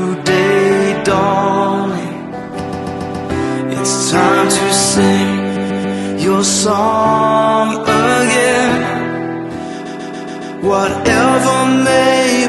day dawning. It's time to sing your song again. Whatever may